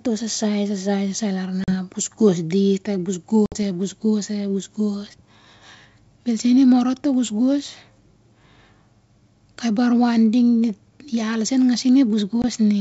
sasai sasai larna ep gosgos dit kai gosgos gosgos gosgos belsen imoroto gosgos kai bar wan ding dit ial sen ngasin iip gosgos ning